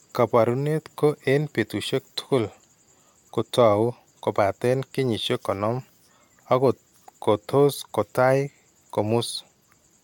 Kaabarunet ko eng' betusiek tugul kotau kobaaten kenyisiek 50, akot ko tos' kotai komus.